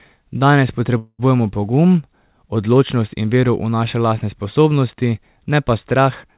Danes potrebujemo pogum, odločnost in vero v naše lastne sposobnosti, ne pa strah,